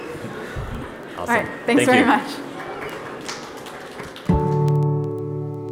Awesome. All right, thanks Thank very you. much.